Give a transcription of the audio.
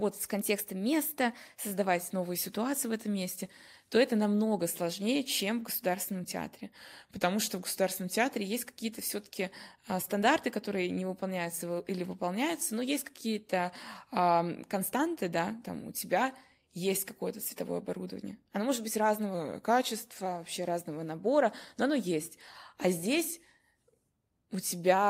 работать с контекстом места, создавать новые ситуации в этом месте, то это намного сложнее, чем в государственном театре. Потому что в государственном театре есть какие-то все-таки э, а, стандарты, которые не выполняются или выполняются, но есть какие-то э, константы, да, там у тебя есть какое-то световое оборудование. Оно может быть разного качества, вообще разного набора, но оно есть. А здесь у тебя